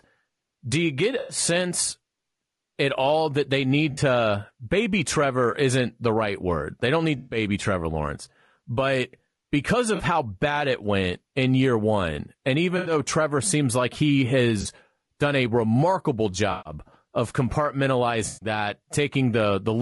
do you get sense at all that they need to baby Trevor isn't the right word. They don't need baby Trevor Lawrence. But because of how bad it went in year 1 and even though Trevor seems like he has done a remarkable job of compartmentalizing that, taking the the